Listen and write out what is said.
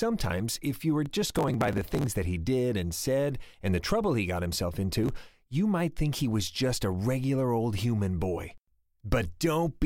sometimes, if you were just going by the things that he did and said and the trouble he got himself into, you might think he was just a regular old human boy, but don't